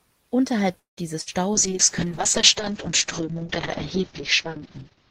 Unterhalb dieses Stausees können Wasserstand und Strömung daher erheblich schwanken.